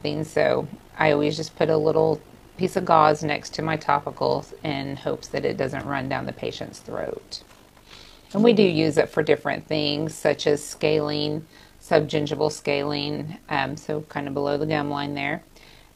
So I always just put a little piece of gauze next to my topical in hopes that it doesn't run down the patient's throat. And we do use it for different things such as scaling, subgingival scaling, um, so kind of below the gum line there,